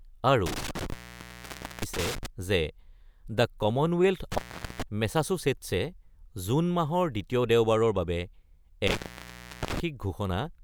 আৰু যে the Commonwealth মেছাচুচেটছে June মাহৰ দ্বিতীয় দেওবাৰৰ বাবে বাৰ্ষিক ঘোষণা